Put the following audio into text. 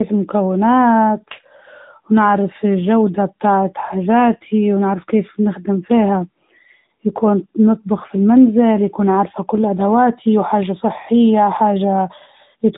يوم نكتشف مكان جديد وطبق جديد، الطبخ حلو بس ما يعطيني نفس الإحساس